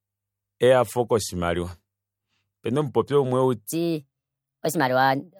ehafo koshimaliwa opena omupupopyo umwe hauti '' oshimaliwa